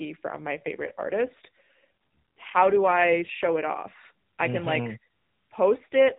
from my favorite artist, how do I show it off? I can mm-hmm. like post it